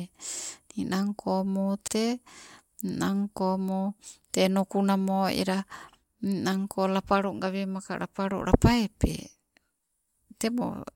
ninangko moo tee ninang ko moo te nukunamo ela, ninang lapalo gawemaka, lapalo lapawepe. Tee moo